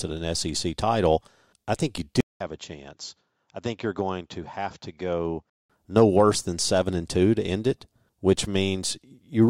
at an SEC title? I think you do have a chance. I think you're going to have to go no worse than 7 and 2 to end it, which means you